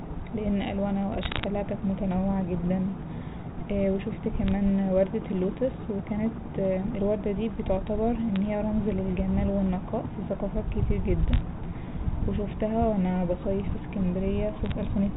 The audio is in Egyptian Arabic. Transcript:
لأن ألوانها وأشكالها كانت متنوعة جدا وشوفت كمان وردة اللوتس وكانت الوردة دي بتعتبر إن هي رمز للجمال والنقاء في ثقافات كتير جدا، وشوفتها وأنا بصيف في إسكندرية صيف ألفين